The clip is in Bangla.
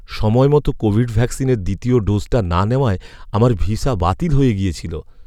সময়মতো কোভিড ভ্যাকসিনের দ্বিতীয় ডোজটা না নেওয়ায় আমার ভিসা বাতিল হয়ে গিয়েছিল।